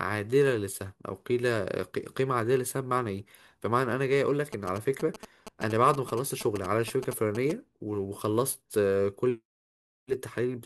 عادله للسهم او قيله قي- قيمه عادله للسهم معنى ايه بمعنى انا جاي اقول لك ان على فكره انا بعد ما خلصت شغل على شركه فلانيه و- وخلصت آه، كل التحاليل